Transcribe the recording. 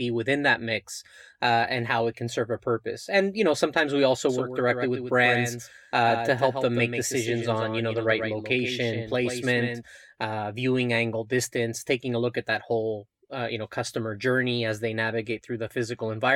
be within that mix uh, and how it can serve a purpose. And, you know, sometimes we also work directly with brands uh, to help them make decisions on, you know, the right location, placement, uh, viewing angle, distance, taking a look at that whole uh, you know customer journey as they navigate through the physical environment